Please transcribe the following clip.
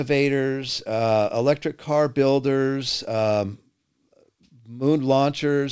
innovators, uh, electric car builders, um, moon launchers,